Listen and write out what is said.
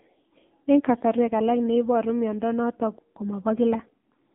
Eng' kasarwek alak neiparu miondo notok ko mapokila